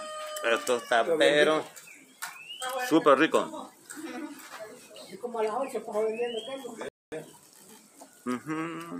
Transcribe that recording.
Esto está, pero súper rico como a las 8 estaba vendiendo queso. Uh -huh.